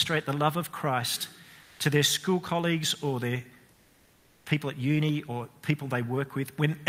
the love of Christ to their school colleagues or their people at uni or people they work with, when,